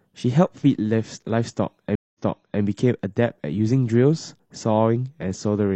she helped feed livestock and became adept at using drills sawing and soldering